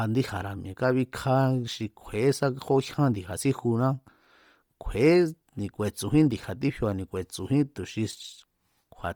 ndíja̱ra̱ mi̱e̱ kábíkja xi kju̱e̱é sá jó jyán ndi̱ja̱ síjuná, kju̱e̱é ni̱ ku̱e̱tsu̱jín ndi̱ja̱ tífioa̱ ni̱ ku̱e̱tsu̱jín tu̱ xi